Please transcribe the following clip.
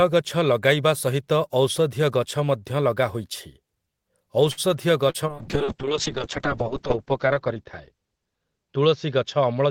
ଫୁଲଗଛ ଲଗାଇବା ସହିତ ଔଷଧୀୟ ଗଛ ମଧ୍ୟ ଲଗାହୋଇଛି । ଔଷଧୀୟ ଗଛ ମଧ୍ୟରୁ ତୁଳସୀ ଗଛଟା ବହୁତ ଉପକାର କରିଥାଏ । ତୁଳସୀ ଗଛ ଅମ୍ଳଜାନ